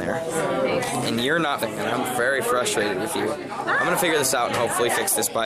there. And you're not I'm very frustrated with you. I'm gonna figure this out and hopefully fix this by